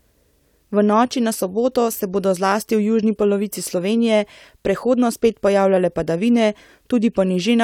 V noči na soboto se bodo zlasti v južni polovici Slovenije prehodno spet pojavljale padavine, tudi po nižinah